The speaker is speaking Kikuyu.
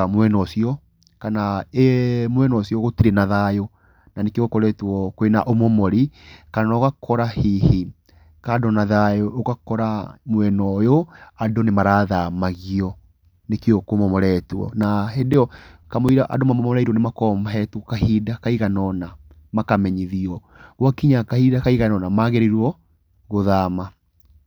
mwena ũcio, kana mwena ũcio gũtirĩ na thayũ na nĩkĩo gũkoretwo kwĩna ũmomori. Kana ũgakora hihi kando na thayũ, mwena ũyũ andũ nĩ marathamagio nĩkĩo kũmomoretwo. Na hĩndĩ ĩyo, kamũira andũ ma momoreirwo nĩ makoragwo mahetwo kahinda kaigana ũna, makamenyithio gwakinya kahinda kaigana ũna magĩrĩirwo gũthama.